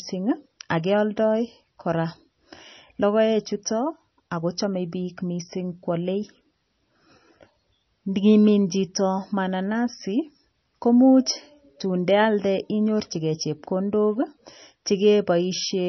mising akeoldoi kora logoechuto akochomei piik mising koolei ngimin chito mananasi komuch tun ndealde inyorchigei chepkondok chekeboishee